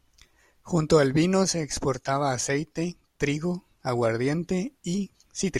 Junto al vino se exportaba aceite, trigo, aguardiente y